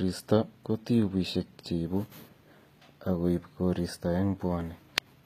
koristo ko tiubisiek cheibu akoib koristo eng bwonik